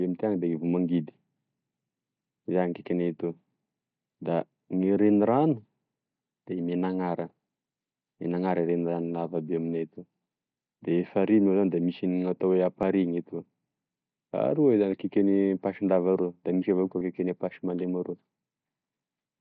amintiana da Ambohimangidy zany no akaiky anay eto, gne renirano da Menanara Menanara e renirano lavabe aminay aty, gne farihy moa zany da misy gn'atao hoe Amparihy gn'eto zao aroa zao akeky an'i Ampasindava aroa da misy avao koa akeky an'Ampasimandemy aroa,